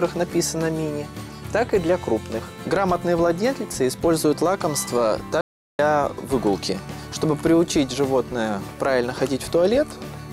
написано мини – так и для крупных. Грамотные владельцы используют лакомство также для выгулки. Чтобы приучить животное правильно ходить в туалет,